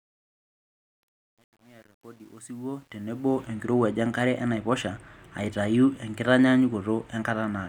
are onaapishana naitumia rekodi osiwuo tenebo enkirowuaj enkare enaiposha aitayu enkitanyaanyukoto enkata naado.